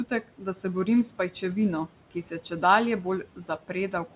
občutek, da se borim s pajčevino, ki se čedalje bolj zapreda